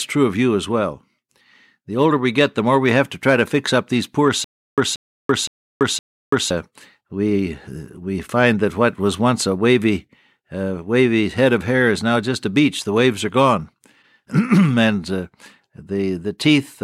true of you as well. The older we get, the more we have to try to fix up these poor uh, we, we find that what was once a wavy, uh, wavy head of hair is now just a beach. The waves are gone. and uh, the, the teeth